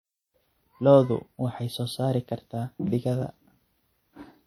Lo'du waxay soo saari kartaa digada.